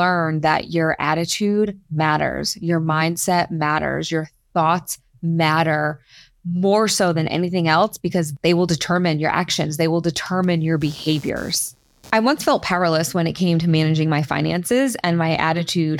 learned that your attitude matters, your mindset matters, your thoughts matter more so than anything else because they will determine your actions, they will determine your behaviors. I once felt powerless when it came to managing my finances, and my attitude